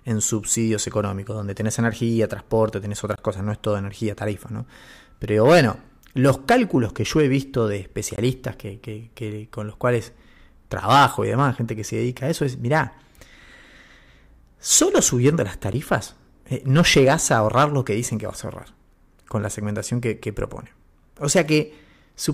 en subsidios económicos, donde tenés energía, transporte, tenés otras cosas, no es todo energía, tarifa, Pero bueno, los cálculos que yo he visto de especialistas con los cuales trabajo y demás, gente que se dedica a eso, es, mirá, solo subiendo las tarifas eh, no llegás a ahorrar lo que dicen que vas a ahorrar con la segmentación que, propone. O sea que,